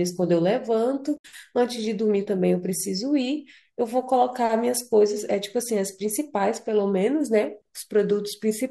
quando eu levanto, antes de dormir também eu preciso ir, eu vou colocar minhas coisas, é tipo assim, as principais, pelo menos, né, os produtos principais